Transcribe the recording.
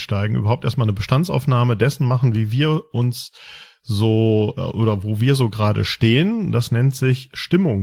einsteigen, überhaupt erstmal eine Bestandsaufnahme dessen machen, wie wir uns so äh, oder wo wir so gerade stehen. Das nennt sich